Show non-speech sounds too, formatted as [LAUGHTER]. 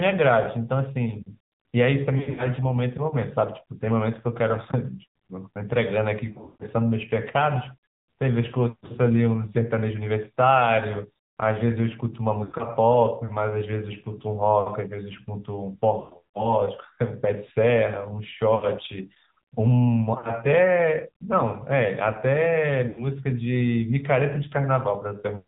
me agrade. Então, assim, e aí também vai de momento em momento, sabe? Tipo, tem momento que eu quero, [LAUGHS] tipo, entregando aqui, confessando meus pecados. Tem vezes que eu ouço ali um sertanejo universitário, às vezes eu escuto uma música pop, mas às vezes eu escuto um rock, às vezes eu escuto um forró, [LAUGHS] um pé de serra, um shot, um até, não, é, até música de micareta de carnaval, para ter uma